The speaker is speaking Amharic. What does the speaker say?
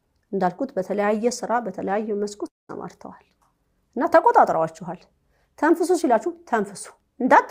እንዳልኩት በተለያየ ስራ በተለያየ መስኩ ተሰማርተዋል እና ተቆጣጥረዋችኋል። ተንፍሱ ሲላችሁ ተንፍሱ፣